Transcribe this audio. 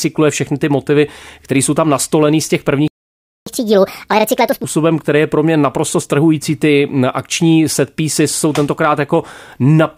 recykluje všechny ty motivy, které jsou tam nastolené z těch prvních tří dílů, ale recykluje to způsobem, který je pro mě naprosto strhující. Ty hm, akční set pieces jsou tentokrát jako naprosto